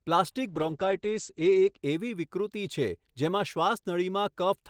plastic bronchitis એ એક એવી વિકૃતિ છે જેમાં શ્વાસનળીમાં કફ